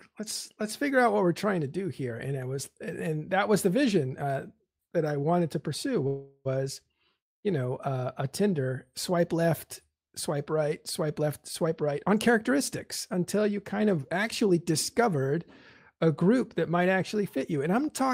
let's let's figure out what we're trying to do here. And I was and, that was the vision uh, that I wanted to pursue was you know, uh, a Tinder, swipe left, swipe right, swipe left, swipe right on characteristics until you kind of actually discovered a group that might actually fit you. And I'm